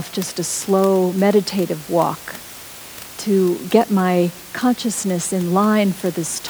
just a slow, meditative walk to get my consciousness in line for this